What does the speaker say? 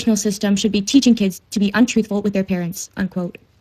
system should be teaching kids to be untruthful with their parents, unquote.